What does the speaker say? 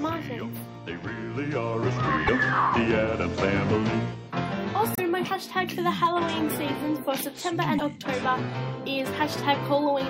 Martens. They really are a trio, the Addams family also, my hashtag for the Halloween season for September and October is hashtag Calloween